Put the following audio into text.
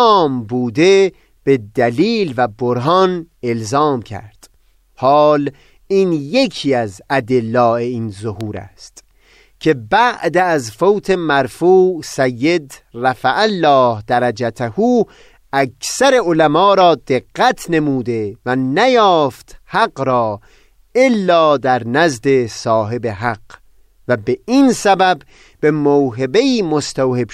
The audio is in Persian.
نام بوده به دلیل و برهان الزام کرد حال این یکی از ادلاع این ظهور است که بعد از فوت مرفوع سید رفع الله درجته اکثر علما را دقت نموده و نیافت حق را الا در نزد صاحب حق و به این سبب به موهبه مستوهب